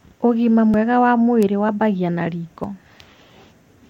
ũgima mwega wa mwĩrĩ wambagia na riko.